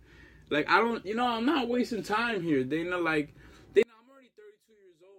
Like I don't, you know, I'm not wasting time here. They know, like, they know I'm already 32 years old,